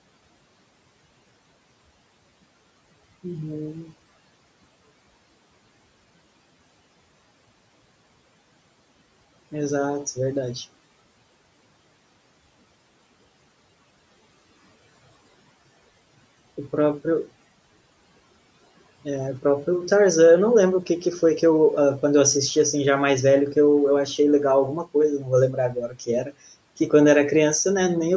Uhum. Exato, verdade. O próprio. É, O próprio Tarzan, eu não lembro o que que foi que eu, ah, quando eu assisti assim já mais velho, que eu, eu achei legal alguma coisa, não vou lembrar agora o que era, que quando era criança, né, nem